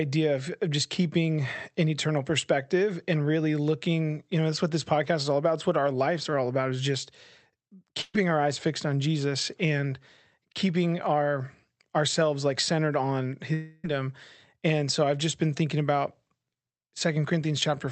idea of, of, just keeping an eternal perspective and really looking you know that's what this podcast is all about it's what our lives are all about is just keeping our eyes fixed on jesus and keeping our ourselves like centered on his kingdom and so i've just been thinking about second corinthians chapter